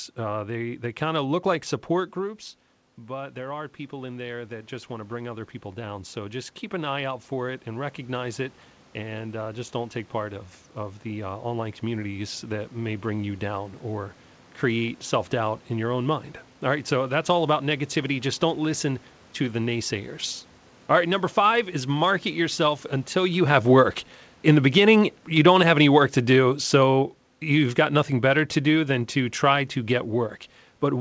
uh, they, they kind of look like support groups, but there are people in there that just want to bring other people down. So just keep an eye out for it and recognize it. And uh, just don't take part of, of the uh, online communities that may bring you down or create self doubt in your own mind. All right, so that's all about negativity. Just don't listen to the naysayers. All right, number five is market yourself until you have work. In the beginning, you don't have any work to do, so you've got nothing better to do than to try to get work. But